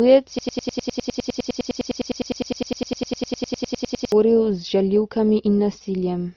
Tujec odgovoril z žaljivkami in nasiljem.